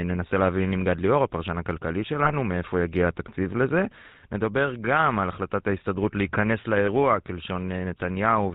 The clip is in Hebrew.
ננסה להבין עם גד ליאור, הפרשן הכלכלי שלנו, מאיפה יגיע התקציב לזה. נדבר גם על החלטת ההסתדרות להיכנס לאירוע, כלשון אה, נתניהו,